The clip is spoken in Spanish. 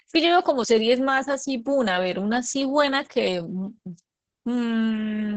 es que yo veo como series más así, puna, a ver, una así buena que Mm,